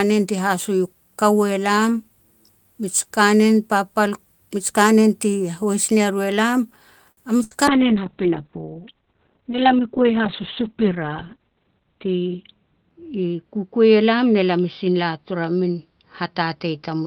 kanen ti haso u kaua elam, mij kanen papal, miji kanen ti hois nia ru elam, a mij kanen ha pinapo. Ne lam i kua has u supira ti i kukua elam, ne lam i sin la tara min hatatei